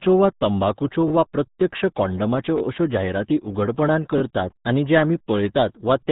वा तंबाखूच्यो वा प्रत्यक्ष कोंण्डोमाच्यो अश्यो जायराती उघडपणान करतात आनी जें आमी पळयतात वा